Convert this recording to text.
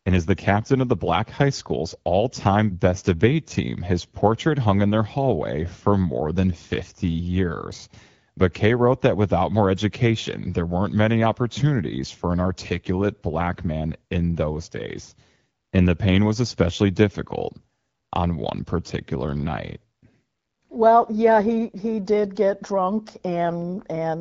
and is the captain of the Black High School's all time best debate team. His portrait hung in their hallway for more than 50 years. But Kay wrote that without more education, there weren't many opportunities for an articulate black man in those days. And the pain was especially difficult on one particular night. Well, yeah, he, he did get drunk, and and